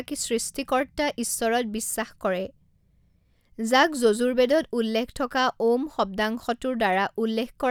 সৃষ্টিকৰ্তা ঈশ্বৰত বিশ্বাস কৰে যাক যজুৰ্বেদত উল্লেখ থকা 'ওঁম' শব্দাংশটোৰ দ্বাৰা উল্লেখ